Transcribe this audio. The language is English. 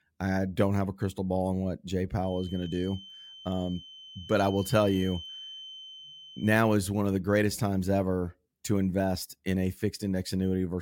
I don't have a crystal ball on what Jay Powell is going to do, um, but I will tell you, now is one of the greatest times ever to invest in a fixed index annuity versus